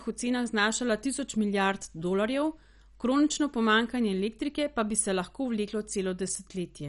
ocenah znašala tisoč milijard dolarjev, kronično pomanjkanje elektrike pa bi se lahko vleklo celo desetletje.